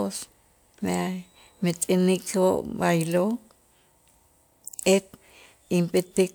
met'änikoo' b'aylo' et- inp'etik